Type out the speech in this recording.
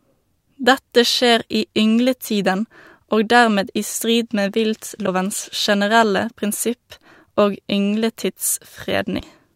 Dette skjer i yngletiden og dermed i strid med viltlovens generelle prinsipp og yngletidsfredning.